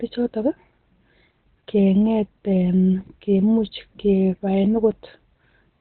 siraatichotok kenget e,kemuch kebaen okot